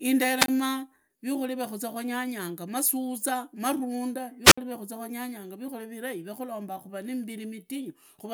inderema, vimuria vya kuzee kwanyanyanga mazuza, marundu, vikuria vya kuzee kwanyanganya vikuria vilai, vyakhulombanga khura na mbiri mitingu, khura